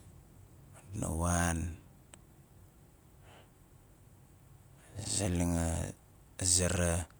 Madina wan zeleng zera